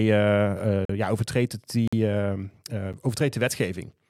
eh, eh, ja, overtreedt, het die, eh, overtreedt de wetgeving.